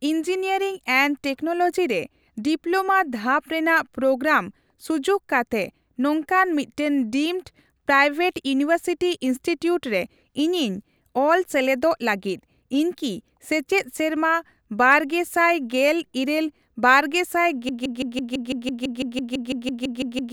engineering and technology ᱨᱮ diploma ᱫᱷᱟᱯ ᱨᱮᱱᱟᱜ ᱯᱨᱳᱜᱨᱟᱢ ᱥᱩᱡᱩᱠ ᱠᱟᱛᱮ ᱱᱚᱝᱠᱟᱱ ᱢᱤᱫᱴᱟᱝ ᱰᱤᱢᱰ ᱯᱨᱟᱭᱵᱷᱮᱴ ᱤᱭᱩᱱᱤᱣᱮᱨᱥᱤᱴᱤ ᱤᱱᱥᱴᱤᱴᱤᱭᱩᱴ ᱨᱮ ᱤᱧᱤᱧ ᱚᱞ ᱥᱮᱞᱮᱫᱚᱜ ᱞᱟᱹᱜᱤᱫ, ᱤᱧ ᱠᱤ ᱥᱮᱪᱮᱫ ᱥᱮᱨᱢᱟ ᱵᱟᱨᱜᱮᱥᱟᱮᱜᱮᱞ ᱤᱨᱟᱹᱞᱼᱵᱟᱨᱜᱮᱥᱟᱭ